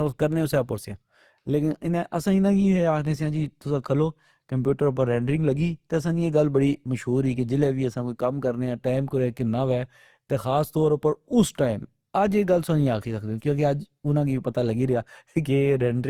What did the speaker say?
کرنے اسہ اپر سیا لیکن اسا انا کی اے آکھنے سیا کہ تسا کھلو کمپیوٹر اپر رینڈرنگ لگی تہ اسا نی اے گل بڑی مشہور ای جسلہ وی اسا کم کرنے آ ٹئم کرہ کنا وہ تہ خاص طور اپر اس ٹئم اج تسا اے گل نے آکھی سکنے ،کیاکہ اج انا کی وی پتا لگی ریا کہ اے رینڈرنگ